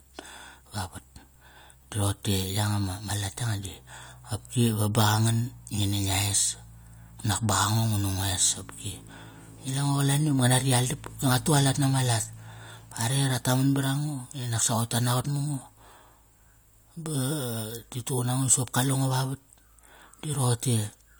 vavat. Di rote yanga ma, ma lat yanga di qopki va baqangan ngina ngiaes. Nak baqango nguna nguaes opki. Ngi la ngo qalani ngo nari aldap opki ngua tualat nama lat. Are ra taman barango i naksa qoi tat naqot mango, ba ngo vavat di roqote.